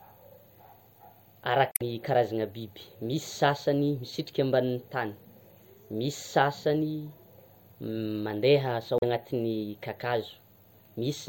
arakaraka karazana biby, misy sasany misitrika ambanin'ny tany, misy sasany mandeha asa anatin'ny kakazo, misy